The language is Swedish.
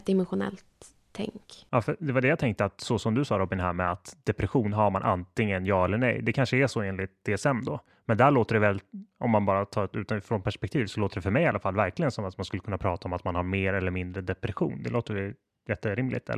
dimensionellt tänk. Ja, för det var det jag tänkte att så som du sa Robin här med att depression har man antingen ja eller nej. Det kanske är så enligt DSM då, men där låter det väl om man bara tar ett utifrån perspektiv så låter det för mig i alla fall verkligen som att man skulle kunna prata om att man har mer eller mindre depression. Det låter ju jätterimligt,